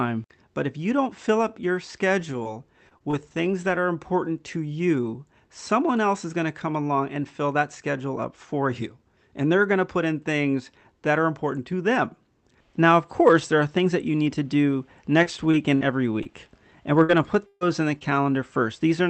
time. But if you don't fill up your schedule with things that are important to you, someone else is going to come along and fill that schedule up for you. And they're going to put in things that are important to them. Now, of course, there are things that you need to do next week and every week. And we're going to put those in the calendar first. These are